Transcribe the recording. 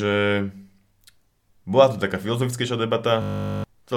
Takže bola to taká filozofickejšia debata.